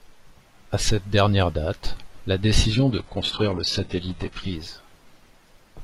À cette dernière date, la décision de construire le satellite est prise.